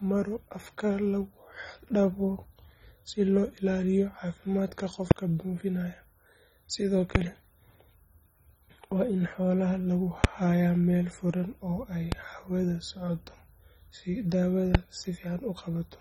u ah in uu bilaabay marxalad cusub